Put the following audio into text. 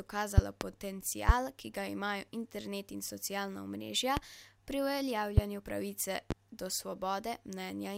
dokazala potencial, ki ga imajo internet in socialna omrežja pri uveljavljanju pravice do svobode mnenja